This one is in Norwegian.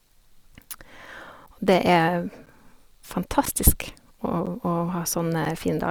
Og det er fantastisk å å ha sånne fine dager.